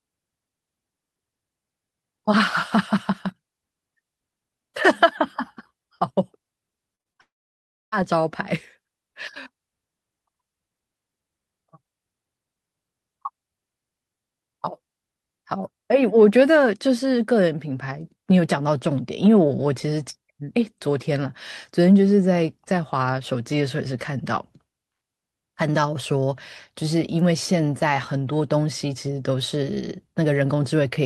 哇，的招牌。好，哎，我觉得就是个人品牌，你有讲到重点，因为我我其实，哎，昨天了，昨天就是在在滑手机的时候也是看到看到说，就是因为现在很多东西其实都是那个人工智慧可